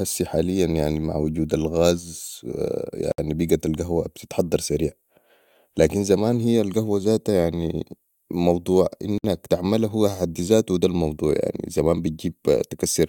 هسع حالياً يعني مع وجود الغاز يعني بقت القهوة بتتحضر سريع لكن زمان هي القهوه زاتا موضوع انك تعملا وهو في حد زاتو ده الموضوع يعني زمان بتجيب تكسر